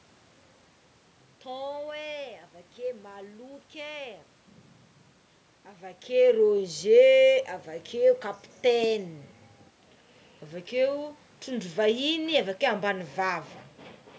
thon é, avakeo mahaloky, avakeo rouget, avakeo capitaine, avakeo trondro vahigny, avakeo ambany vava.